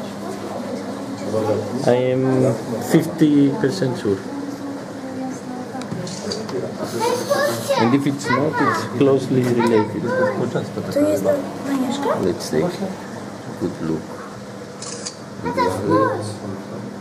I am 50% sure. And if it's not, it's closely related. Let's take a good look.